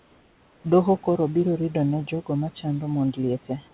Doho koro biro rido ne jogo machando mond liete